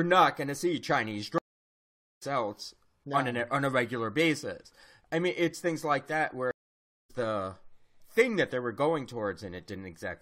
not going to see Chinese else no. on, an, on a regular basis. I mean, it's things like that where the thing that they were going towards, and it didn't exactly